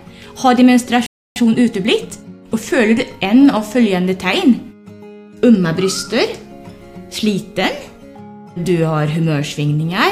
Har din menstruation uteblivit? Och följer du en av följande tecken? Ömma bröster, sliten, du har humörsvingningar